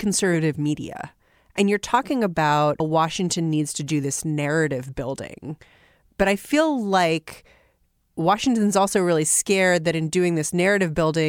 conservative media. And you're talking about Washington needs to do this narrative building. But I feel like Washington's also really scared that in doing this narrative building,